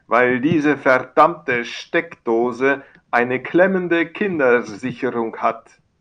weil diese verdammte Steckdose eine klemmende Kindersicherung hat.